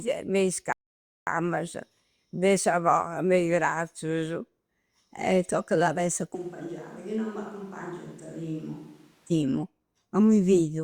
Me is cambasa, de sa co. Mei brazzusu e toccada essi accumpangiada. Chi no m'accumpangianta timmu, timmu. No mi fidu.